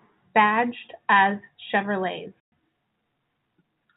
badged as Chevrolets.